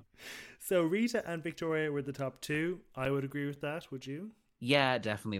so Rita and Victoria were the top two. I would agree with that. Would you? Yeah, definitely.